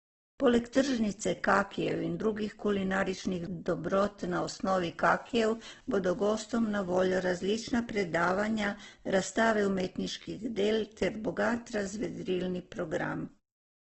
Poleg tržnice kakijev in drugih kulinaričnih dobrot na osnovi kakijev bodo gostom na voljo različna predavanja, razstave umetniških del ter bogat razvedrilni program.